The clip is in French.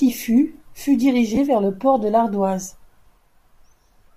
fûts, fut dirigée vers le port de L'Ardoise.